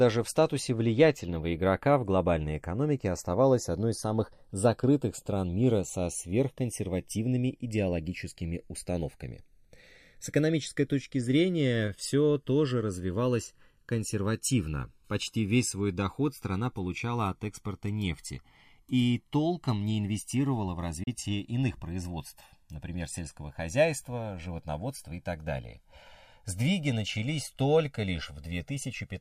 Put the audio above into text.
даже в статусе влиятельного игрока в глобальной экономике оставалась одной из самых закрытых стран мира со сверхконсервативными идеологическими установками. С экономической точки зрения все тоже развивалось консервативно. Почти весь свой доход страна получала от экспорта нефти и толком не инвестировала в развитие иных производств, например, сельского хозяйства, животноводства и так далее. Сдвиги начались только лишь в 2015